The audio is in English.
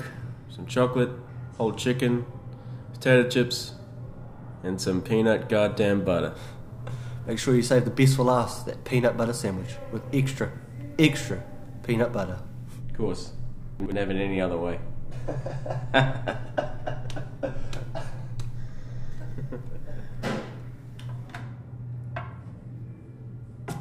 some chocolate, whole chicken, potato chips, and some peanut goddamn butter. Make sure you save the best for last that peanut butter sandwich with extra, extra peanut butter. Of course, wouldn't have it any other way.